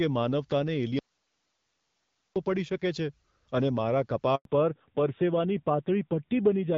કે માનવતાને એલિયન્સના પડી શકે છે અને મારા કપાળ પર પરસેવાની પાતળી પટ્ટી બની જાય